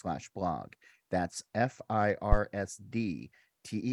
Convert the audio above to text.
slash blog. That's F-I-R-S-D